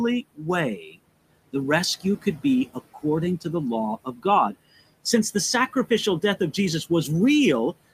way the rescue could be according to the law of God. Since the sacrificial death of Jesus was real,